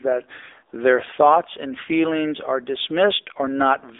that their thoughts and feelings are dismissed or not